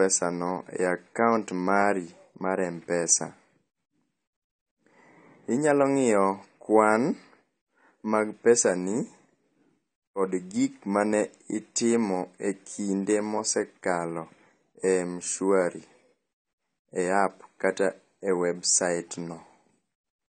pesa[s] no e akaunt mari mar Mpesa, inyalo ng'iyo kwan mag pesani kod gik mane itimo e kinde mosekalo e Mshwari e app kata e website no